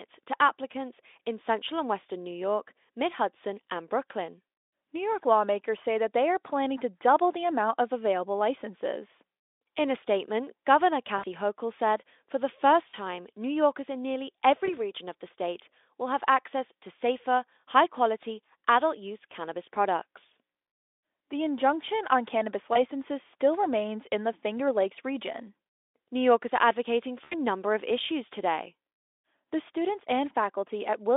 to applicants in central and western New York, mid Hudson, and Brooklyn. New York lawmakers say that they are planning to double the amount of available licenses. In a statement, Governor Kathy Hochul said, for the first time, New Yorkers in nearly every region of the state will have access to safer, high quality, adult use cannabis products. The injunction on cannabis licenses still remains in the Finger Lakes region. New Yorkers are advocating for number of issues today. The students and faculty at